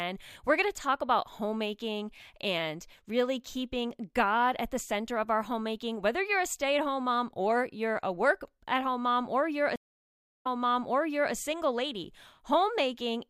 then. We're going to talk about homemaking and really keeping God at the center of our homemaking, whether you're a stay at home mom or you're a work at home mom or you're a single lady, homemaking